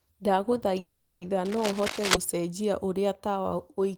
ndagũthaĩtha noũhote kucenjia uria tawa